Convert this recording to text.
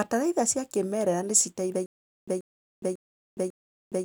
Bataraitha cia kĩmerera nĩciteithagia